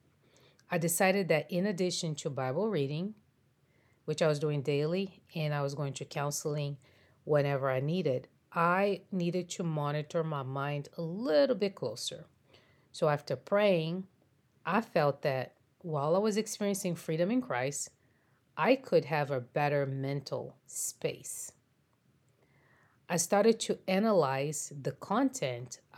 I decided that in addition to Bible reading, which I was doing daily, and I was going to counseling whenever I needed, I needed to monitor my mind a little bit closer. So after praying, I felt that while I was experiencing freedom in Christ, I could have a better mental space. I started to analyze the content